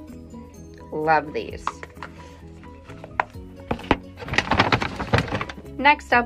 Love these. Next up,